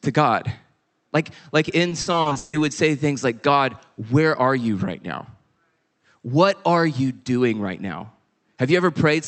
to God. Like, like in Psalms, it would say things like, God, where are you right now? What are you doing right now? Have you ever prayed